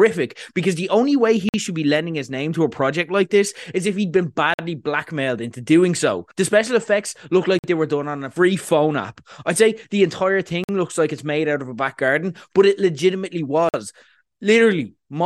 horrific because the only way he should be lending his name to a project like this is if he'd been badly blackmailed into doing so. The special effects look like they were were done on a free phone app. I'd say the entire thing looks like it's made out of a back garden, but it legitimately was. Literally, my